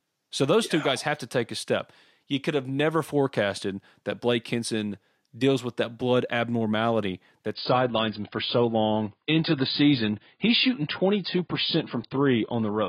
So those yeah. two guys have to take a step. You could have never forecasted that Blake Hinson deals with that blood abnormality that sidelines him for so long into the season. He's shooting 22% from three on the road.